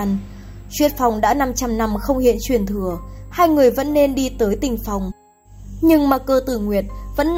Chuyết phòng đã 500 năm không hiện truyền thừa, hai người vẫn nên đi tới tình phòng. Nhưng mà cơ tử Nguyệt vẫn